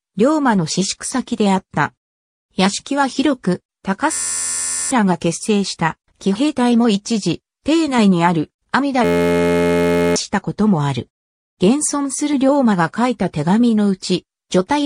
龍馬の私宿先であった。屋敷は広く、高らが結成した騎兵隊も一時、邸内にある阿弥陀したこともある。現存する龍馬が書いた手紙のうち、女太